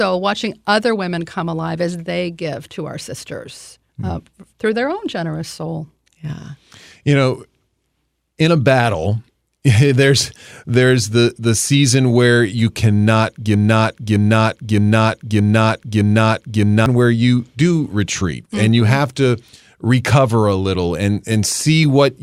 So, watching other women come alive as they give to our sisters mm. uh, through their own generous soul. Yeah. You know, in a battle, there's there's the the season where you cannot give where you do retreat mm-hmm. and you mm-hmm. have to recover a little and and see what